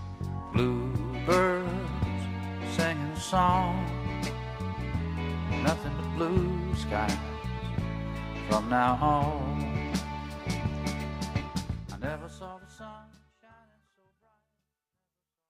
Blue birds singing a song. Nothing but blue skies from now on. I never saw the sun shining so bright. Never saw